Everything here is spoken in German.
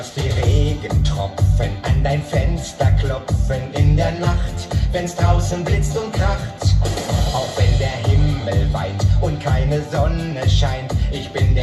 die Regentropfen an dein Fenster klopfen in der Nacht, wenn's draußen blitzt und kracht. Auch wenn der Himmel weint und keine Sonne scheint, ich bin